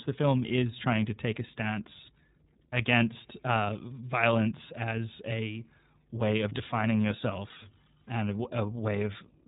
the film is trying to take a stance against uh, violence as a way of defining yourself and a way of